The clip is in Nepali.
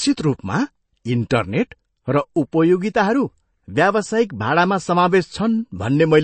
रूपमा, इन्टरनेट र उपयोगिताहरू व्यावसायिक भाडामा समावेस छन् भन्ने मैले